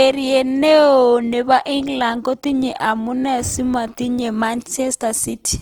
Ureriet neo nebo England kotinye amune simaityi Manchester city.